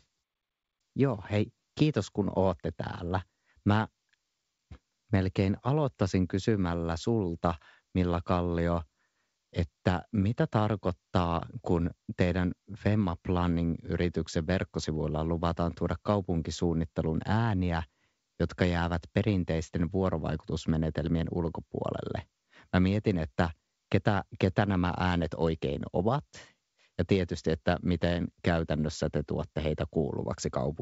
Joo, hei, kiitos kun ootte täällä. Mä melkein aloittaisin kysymällä sulta, Milla Kallio – että mitä tarkoittaa, kun teidän Femma Planning-yrityksen verkkosivuilla luvataan tuoda kaupunkisuunnittelun ääniä, jotka jäävät perinteisten vuorovaikutusmenetelmien ulkopuolelle. Mä mietin, että ketä, ketä nämä äänet oikein ovat ja tietysti, että miten käytännössä te tuotte heitä kuuluvaksi